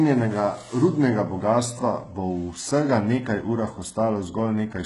cenjenega rudnega bogastva bo v vsega nekaj urah ostalo zgolj nekaj